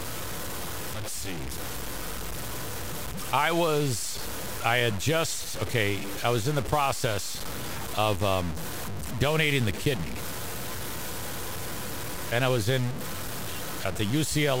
let's see. I was, I had just, okay, I was in the process of um, donating the kidney. And I was in at the UCLA,